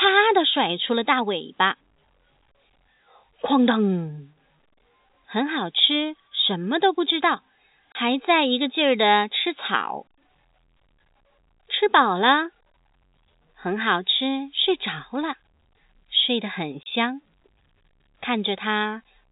啪的甩出了大尾巴，哐当！很好吃，什么都不知道，还在一个劲儿的吃草，吃饱了。很好吃，睡着了，睡得很香。看着他，